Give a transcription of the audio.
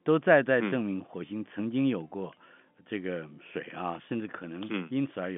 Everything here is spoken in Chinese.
都在在证明火星曾经有过这个水啊，甚至可能因此而有